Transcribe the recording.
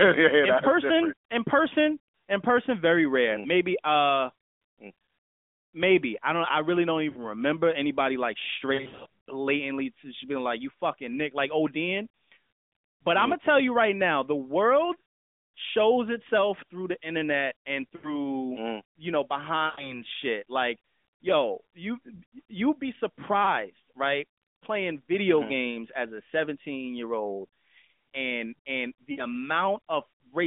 yeah, in person, different. in person, in person, very rare. Mm. Maybe uh maybe I don't. I really don't even remember anybody like straight mm. up blatantly to she's being like, "You fucking Nick," like Odin. But mm. I'm gonna tell you right now, the world shows itself through the internet and through mm. you know behind shit. Like, yo, you you'd be surprised, right? Playing video mm. games as a 17 year old and and the amount of